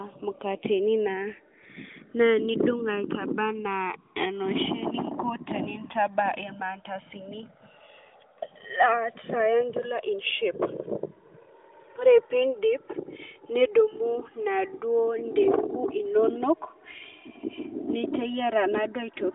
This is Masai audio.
mukateni, naa nidung' aitaba anaa enoshi ninko tenintaba emantasini naa triangular in shape, ore piindip nidumu enaduo indeng'u inonok niteyera naa duo